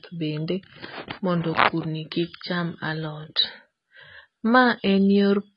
bende mondo kudni kik cham alot. Ma en yor